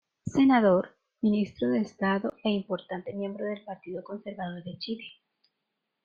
Senador, ministro de Estado e importante miembro del Partido Conservador de Chile.